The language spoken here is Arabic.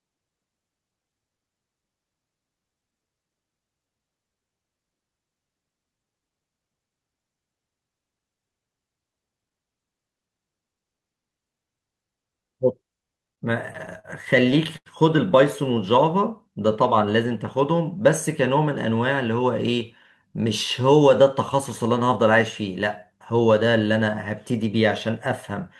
ما خليك خد البايثون والجافا ده طبعا لازم تاخدهم بس كنوع من انواع اللي هو ايه مش هو ده التخصص اللي انا هفضل عايش فيه لا هو ده اللي انا هبتدي بيه عشان افهم